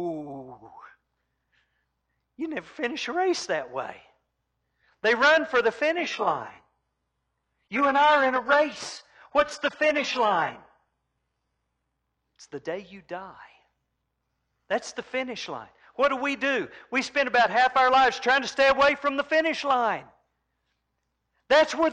You never finish a race that way. They run for the finish line. You and I are in a race. What's the finish line? It's the day you die. That's the finish line. What do we do? We spend about half our lives trying to stay away from the finish line. That's where